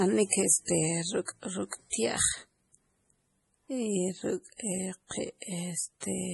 kb'anik ruk' tia'j i ruk' ki este